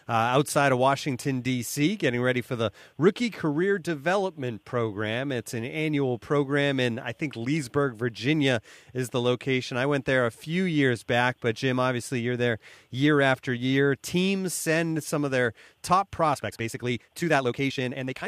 uh, outside of Washington, D.C., getting ready for the Rookie Career Development Program. It's an annual program in, I think, Leesburg, Virginia is the location. I went there a few years back, but Jim, obviously, you're there year after year. Teams send some of their top prospects, basically, to that location and they kind